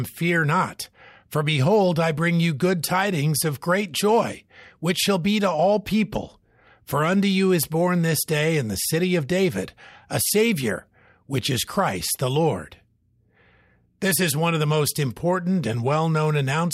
Fear not, for behold, I bring you good tidings of great joy, which shall be to all people. For unto you is born this day in the city of David a Savior, which is Christ the Lord. This is one of the most important and well known